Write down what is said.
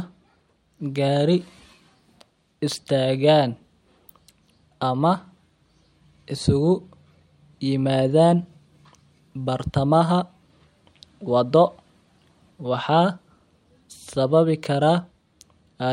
gari istagan ama isugu imadhan bartamaha wado waxaa sawabi karaa